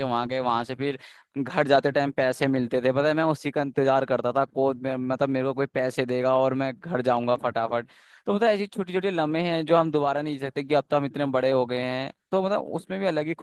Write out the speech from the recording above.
वहां गए वहां से फिर घर जाते टाइम पैसे मिलते थे पता है मैं उसी का इंतजार करता था को मे- मतलब मेरे को कोई पैसे देगा और मैं घर जाऊंगा फटाफट तो मतलब ऐसी छोटी छोटी लम्हे हैं जो हम दोबारा नहीं जी सकते कि अब तो हम इतने बड़े हो गए हैं तो मतलब उसमें भी अलग ही